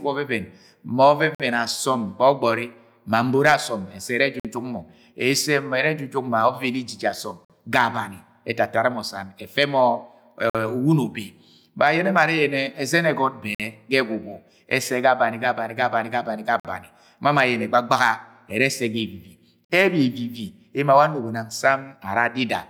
ọvẹvẹn ma ọvẹvẹn asọm gbọgbọri, ma nboro asọm ẹsẹ ẹrẹ ejujuk mọ, ẹsẹ ẹrẹ ejujuk ma ọvẹvẹn ejiji asọmga abani ẹtabara mọ san ẹfẹ mọ’ uwuno ubi. Ma agẹnẹ mọ arẹ ẹzẹn ẹgọt bẹ ga egwugwu ẹrẹ ẹsẹ ga abani, ga abani, ga abani, ga abani, ma mọ ama ayẹnẹ ẹrẹ ẹsẹga evivi. Ẹbi evivi emo ara awa anobo nang samm, ara adaìda.